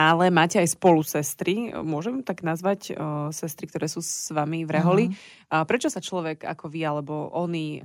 Ale máte aj spolu sestry, môžem tak nazvať o, sestry, ktoré sú s vami v Reholi. Uh-huh. A prečo sa človek ako vy alebo oni